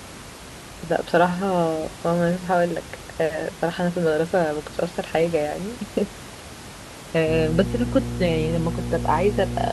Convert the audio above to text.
لا بصراحة ماما مش هقول لك آه، بصراحة أنا في المدرسة ما كنتش أشطر حاجة يعني آه، بس أنا كنت يعني لما كنت أبقى عايزة أبقى